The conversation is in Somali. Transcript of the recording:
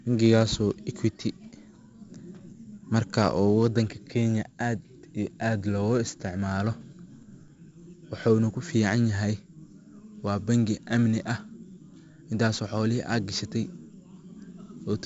bangaaso equity markaa oo wadanka kenya aad iyo aad logo isticmalo. woxono kuficanihay waa bank amni aah midaaso xoolihi ad gashatay oo